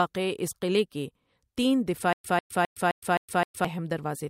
واقع اس قلعے کے تین دفاعی اہم دروازے